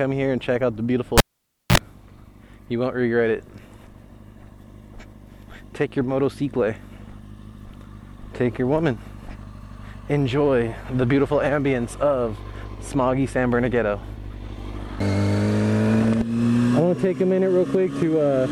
come here and check out the beautiful You won't regret it. Take your motocicle. Take your woman. Enjoy the beautiful ambience of smoggy San Bernardino. I want to take a minute real quick to